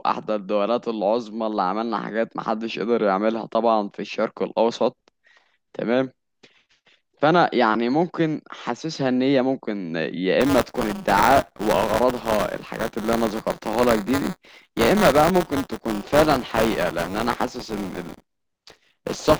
واحدى الدولات العظمى اللي عملنا حاجات محدش قدر يعملها طبعا في الشرق الاوسط تمام فانا يعني ممكن حاسسها ان هي ممكن يا اما تكون ادعاء واغراضها الحاجات اللي انا ذكرتها لك دي دي يا اما بقى ممكن تكون فعلا حقيقة لان انا حاسس ان ال- السفر